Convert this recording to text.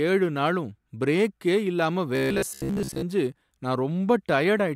ஏழு நாளும் பிரேக்கே இல்லாம வேல செஞ்சு செஞ்சு நான் ரொம்ப டயர்டாயிட்டேன்